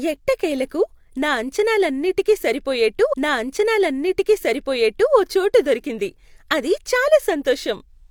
ఎట్టకేలకు, నా అంచనాలన్నింటికీ సరిపోయేట్టు ఒక చోటు దొరికింది, అది చాలా సంతోషం.